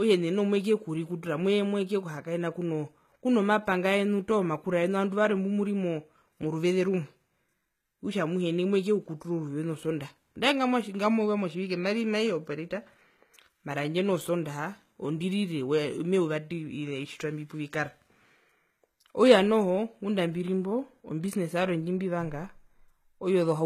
Okutja ene noho mwekuyekurikutura mweya mwekuhakaena kuno mapanga wenu toho omakura yenu ovandu varwe toho mbumuri poruveze rumwe okutja amuhe nai mweya okuyekukutura ouruvi wenu osondaha, andae ngamwa eyuva motjiveke mai operate mara handje osondaha ondiri ewa mehee eyuva ovitjitwa mbi puvikara, `okutja noho o busines yarwe ndjimbivanga oyozo